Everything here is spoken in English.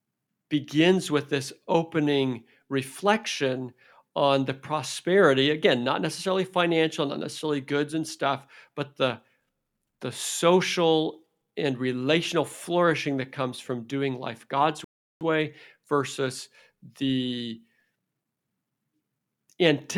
begins with this opening reflection on the prosperity again, not necessarily financial, not necessarily goods and stuff, but the the social and relational flourishing that comes from doing life God's way versus the